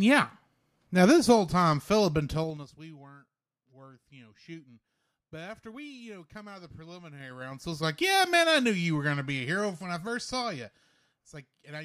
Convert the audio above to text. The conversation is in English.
yeah, now this whole time Phil had been telling us we weren't worth you know shooting, but after we you know come out of the preliminary rounds, so it's like, yeah, man, I knew you were going to be a hero when I first saw you. It's like, and I,